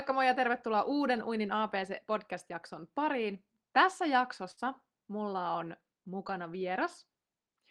Moikka moi ja tervetuloa uuden Uinin abc podcast jakson pariin. Tässä jaksossa mulla on mukana vieras.